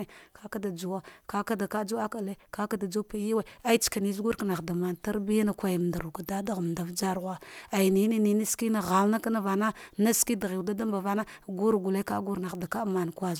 kakada juwa kaka da kaka juwa da akale kada ju baɗa yume tsane zagur matsa man tarbiya eh tsarkane zugur natsa mo tarbiya ahran kwamdauya dadaghmadau jaighu aya nenene skene ghalkanavana sake daghewude dambevana, gurgate kagur nada man kuzu,